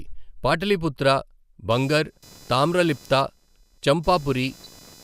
Pataliputra, Bangarh, Tamralipta, Champapuri,